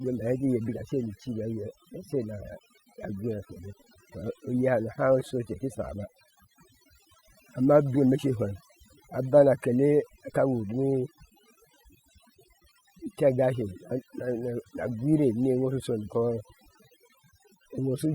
uyom bika je ke hɛnta iye bika shi nii aibi a shai na gwira akete amma ubin eme shi fweŋ abana kele ka wur ni tengashe na gwara ni kɔɔ shu sho ni koɔ eŋo